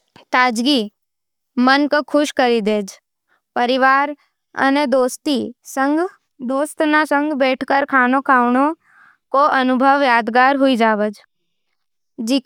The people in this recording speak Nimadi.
ताजगी मन ने खुशी देवे। परिवार अने दोस्तों संग बैठकर खाना खावण रो अनुभव यादगार, हुई जवज़ जिकरो